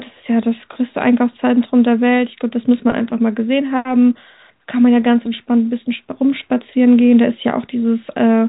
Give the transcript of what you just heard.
das ist ja das größte Einkaufszentrum der Welt. Ich glaube, das muss man einfach mal gesehen haben. Da kann man ja ganz entspannt ein bisschen spa- rumspazieren gehen. Da ist ja auch dieses äh,